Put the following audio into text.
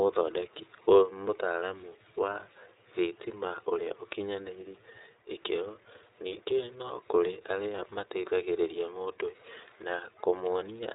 mũthodeki mũtaaramu wa thitima ũrĩa ũkinyanĩirie ikĩro, ningĩ no kũrĩ arĩa mateithagĩrĩrĩria mũndũ na kũmonia